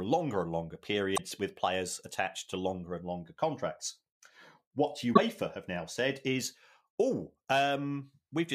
longer and longer periods with players attached to longer and longer contracts. What UEFA have now said is, oh, um, we've just